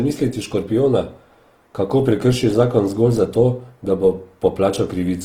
zamisliti škorpijona, kako prekrši zakon zgolj zato, da bo poplačal krivico.